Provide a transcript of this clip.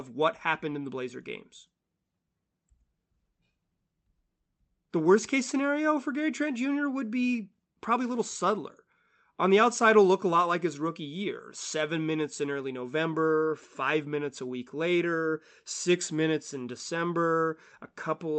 of what happened in the Blazer games. The worst case scenario for Gary Trent Jr. would be probably a little subtler. On the outside, it'll look a lot like his rookie year seven minutes in early November, five minutes a week later, six minutes in December, a couple